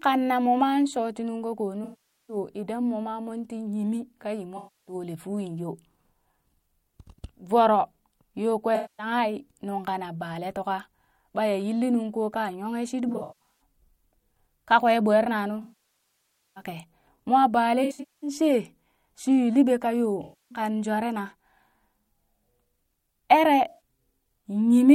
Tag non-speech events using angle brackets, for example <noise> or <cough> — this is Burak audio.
kanna moma shooti nunkako nung yo idan moma mon ti yimi ka yimo tolefuun yo. <noise> Voro yo kween shanka nuŋ kana bale tuka, ɓaya yilla nuŋ ka yoheshit ɓo, ka kwee ɓor nanu ɓaka. Mo balee sheken she shi yuu liɓe ka yo kan jware na eree yimi